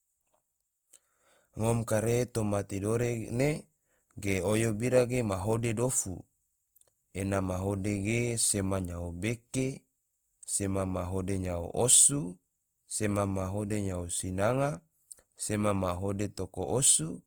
Ngom kare toma tidore ne ge oyo bira ge ma hode dofu, ena ma hode ge sema nyao beke, sema ma hode nyao osu, sema ma hode nyao sinanga, sema ma hode toko osu,